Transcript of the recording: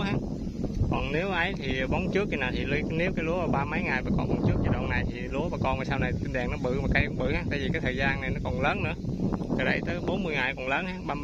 ha còn nếu ấy thì bón trước cái nào thì nếu cái lúa ba mấy ngày và còn này thì lúa bà con mà sau này tinh đèn nó bự mà cây cũng bự ha tại vì cái thời gian này nó còn lớn nữa từ đây tới 40 ngày còn lớn ha ba